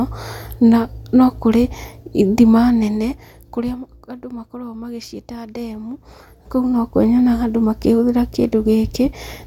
na no kũrĩ ithima nene, kũrĩa andũ makoragwo magĩciĩta ndemu, kũu nokuo nyonaga andũ makĩhũthĩra kĩndũ gĩkĩ,